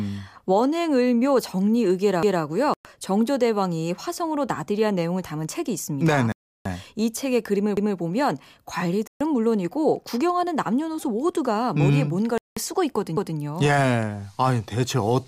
원행을묘 정리의계라고요. 정조대왕이 화성으로 나들이한 내용을 담은 책이 있습니다. 네네. 이 책의 그림을 보면 관리들은 물론이고 구경하는 남녀노소 모두가 머리에 음. 뭔가를 쓰고 있거든요. 예. 아, 대체 어떤